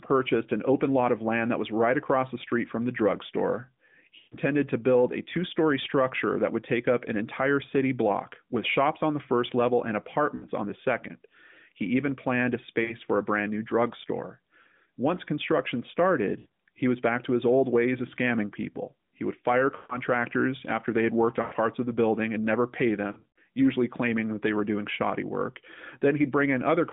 purchased an open lot of land that was right across the street from the drugstore. He intended to build a two story structure that would take up an entire city block, with shops on the first level and apartments on the second. He even planned a space for a brand new drugstore. Once construction started, he was back to his old ways of scamming people. He would fire contractors after they had worked parts of the building and never pay them, usually claiming that they were doing shoddy work. Then he'd bring in other